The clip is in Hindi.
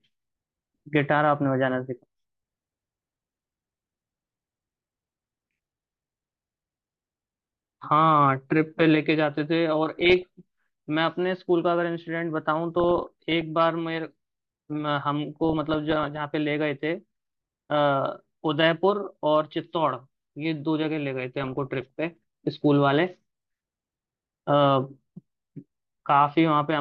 गिटार आपने बजाना सीखा हाँ ट्रिप पे लेके जाते थे और एक मैं अपने स्कूल का अगर इंसिडेंट बताऊं तो एक बार मेरे म- हमको मतलब जहाँ जहाँ पे ले गए थे अ, उदयपुर और चित्तौड़ ये दो जगह ले गए थे हमको ट्रिप पे स्कूल वाले अ, काफी वहां पे